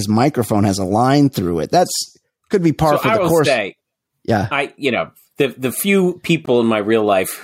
microphone has a line through it. That's could be part so of the course. Say, yeah, I you know the the few people in my real life